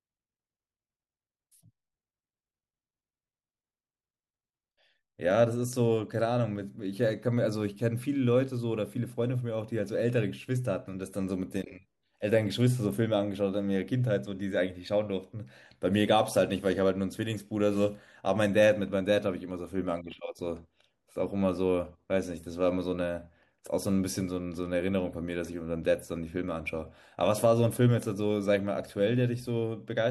Ja, das ist so, keine Ahnung, mit, ich äh, kann mir, also ich kenne viele Leute so oder viele Freunde von mir auch, die halt so ältere Geschwister hatten und das dann so mit den älteren Geschwistern so Filme angeschaut haben in ihrer Kindheit, so die sie eigentlich nicht schauen durften. Bei mir gab es halt nicht, weil ich habe halt nur einen Zwillingsbruder so, aber mein Dad, mit meinem Dad habe ich immer so Filme angeschaut, so. Das ist auch immer so, weiß nicht, das war immer so eine, das ist auch so ein bisschen so, ein, so eine Erinnerung von mir, dass ich mit meinem Dad dann die Filme anschaue. Aber was war so ein Film jetzt halt so, sag ich mal, aktuell, der dich so begeistert